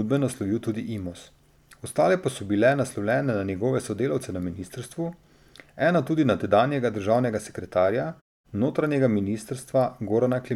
naslovil tudi Imos, ostale pa so bile naslovljene na njegove sodelavce na ministrstvu, ena tudi na tedanjega državnega sekretarja notranjega ministrstva Gorana